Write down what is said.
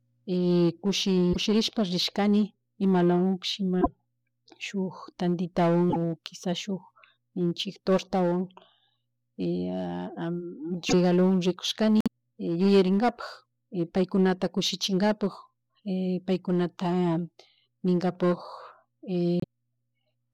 kushi kushirishpa rishkani imalawanpish ima shuk tandita o quishas shuck ninchik torta o regalowan rikushkani yuyarikanpak y paykunata kushichikapak y paykunta ninkapuk